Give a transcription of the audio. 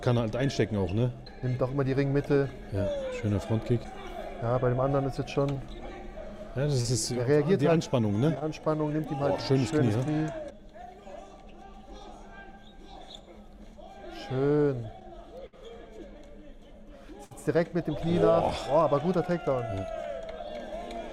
kann halt einstecken auch, ne? Nimmt doch immer die Ringmitte. Ja, schöner Frontkick. Ja, bei dem anderen ist jetzt schon. Ja, das ist er reagiert die halt, Anspannung, ne? Die Anspannung nimmt ihm halt oh, schönes, schönes Knie. Knie. Ja. Schön. Setzt direkt mit dem Knie oh. nach. Oh, aber guter Takedown. Ja.